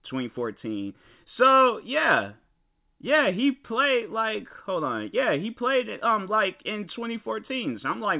2014. So yeah, yeah, he played like hold on, yeah, he played um like in 2014. So I'm like